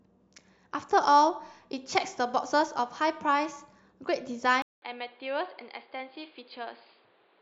after all it checks the boxes of high price great design and materials and extensive features